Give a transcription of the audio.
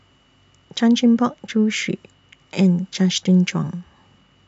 Chan Chin Bock Zhu Xu and Justin Zhuang